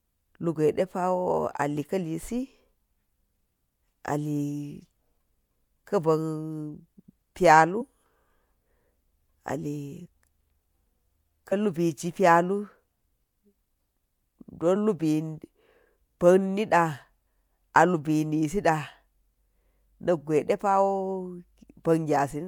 lugwai ɗep a̱wo ali kalist ali ka̱ba̱n pyalu, ali kalubiji pyalu don lubi ba̱n nida̱ a lubi nisi nak gwai ɗepa̱wo ban gyazi